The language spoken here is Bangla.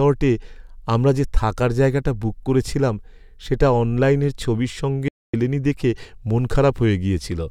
রিসর্টে আমরা যে থাকার জায়গাটা বুক করেছিলাম সেটা অনলাইনের ছবির সঙ্গে মেলেনি দেখে মনখারাপ হয়ে গেছিল।